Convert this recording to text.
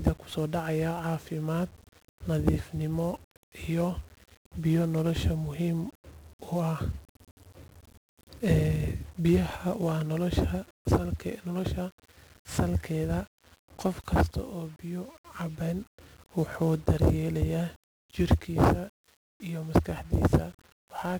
kusoo dhacaya caafimaad, nadiifnimo iyo biyo nolosha muhiim u ah. Biyaha waa nolosha salkeeda, qof kasta oo biyo cabayaana wuxuu daryeelayaa jirkiisa iyo maskaxdiisa. Waxa